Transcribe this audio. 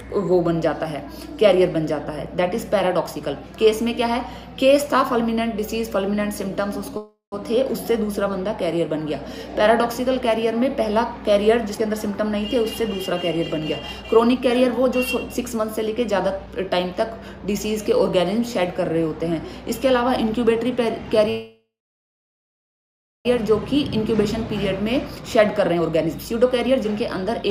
वो बन जाता है कैरियर बन जाता है दैट इज़ पैराडॉक्सिकल केस में क्या है केस था फलमिनेंट डिसीज फलमिनेंट सिम्टम्स उसको थे उससे दूसरा बंदा कैरियर बन गया पैराडॉक्सिकल कैरियर में पहला कैरियर जिसके अंदर सिम्टम नहीं थे उससे दूसरा कैरियर बन गया क्रोनिक कैरियर वो जो सिक्स मंथ से लेके ज़्यादा टाइम तक डिसीज़ के ऑर्गेनिज्म शेड कर रहे होते हैं इसके अलावा इंक्यूबेटरी कैरियर जो कि इंक्यूबेशन पीरियड में शेड कर रहे हैं ऑर्गेनिज्म सीडो कैरियर जिनके अंदर ए